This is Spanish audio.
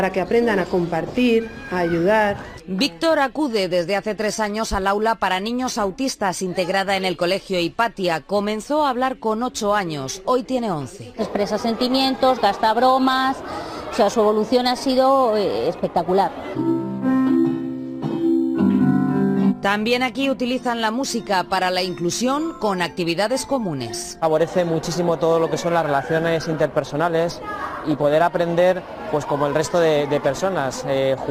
para que aprendan a compartir, a ayudar. Víctor acude desde hace tres años al aula para niños autistas integrada en el colegio Hipatia. Comenzó a hablar con ocho años, hoy tiene once. Expresa sentimientos, gasta bromas, o sea, su evolución ha sido eh, espectacular. También aquí utilizan la música para la inclusión con actividades comunes. Favorece muchísimo todo lo que son las relaciones interpersonales y poder aprender pues como el resto de, personas, eh,